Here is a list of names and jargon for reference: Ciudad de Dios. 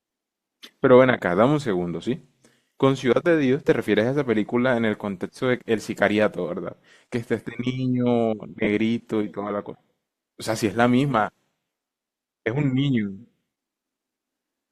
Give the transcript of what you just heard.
Pero ven acá, dame un segundo, ¿sí? Con Ciudad de Dios te refieres a esa película en el contexto de el sicariato, ¿verdad? Que está este niño negrito y toda la cosa. O sea, si es la misma, es un niño.